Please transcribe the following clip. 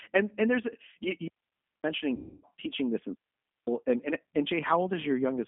and and there's you, you mentioning teaching this in and and and jay how old is your youngest